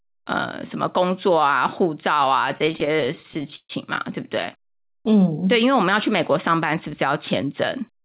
呃，什么工作啊、护照啊这些事情嘛，对不对？嗯，对，因为我们要去美国上班，是不是要签证？